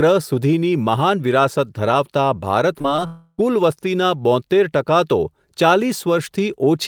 સુધીની મહાન વિરાસત ધરાવતાં ભારતમાં કુલ વસતિના, બોત્તેર ટકા તો, ચાલીસ વર્ષથી ઓછી